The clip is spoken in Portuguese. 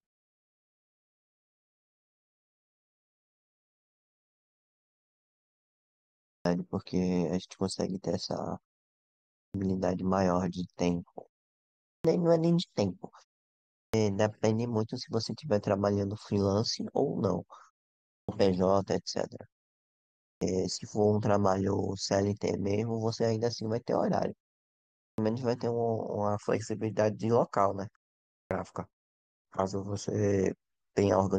verdade, porque a gente consegue ter essa flexibilidade maior de tempo. verdade, não é nem de tempo, porque depende muito se você estiver trabalhando freelance ou não, PJ, etc. Porque se for um trabalho c l t mesmo, você ainda assim vai ter horário, menos vai ter um- uma flexibilidade de local, né? Geográfica. Caso você tenha